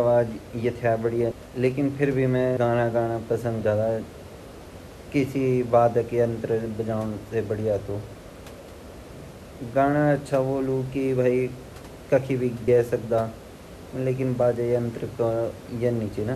गाना गाण पसंद करोलु किलेकी जब मैं गाना गोलू ता मेरा पैर अपरा आप वाद्य यंत्र ते बड़ला अर वैसे मेते द्वी-द्वी फायदा वे जान तो बस येमा ता भोत ज़रूरी ची गाना मा एक्सपर्ट वॉन्ड चैन ता हमा अंदर अपना आप वाद्य यंत्रे झंकार ए जांदी।